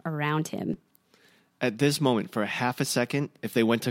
around him. At this moment, for a half a second, if they went to